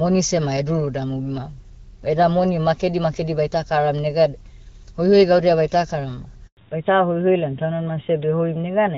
moni seh ma edurudamu ma. Eda moni makedi makedi baita karam negad, hoihoi baita karam, baita hoihoi laim taunmanima seh behoim neganai,